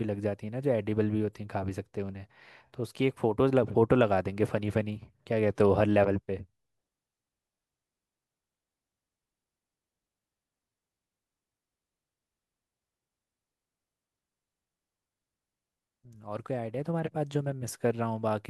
लग जाती है ना जो एडिबल भी होती हैं खा भी सकते हैं उन्हें तो उसकी एक फोटोज लग फोटो लगा देंगे फनी फनी क्या कहते हो हर लेवल पे हम्म, और कोई आइडिया तुम्हारे पास जो मैं मिस कर रहा हूँ बाकी